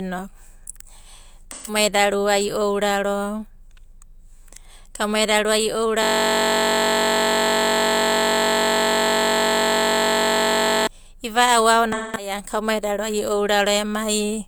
inoku kaumaidarua i'ouraro, Iva'au aonanai a'ana kaumaida rua i'ouraro emai